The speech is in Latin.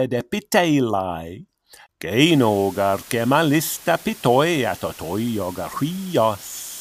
de geino gar ke malista pitoi toi huios